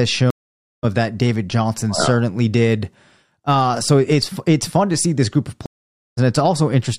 has shown of that. David Johnson wow. certainly did. Uh, so it's it's fun to see this group of and it's also interesting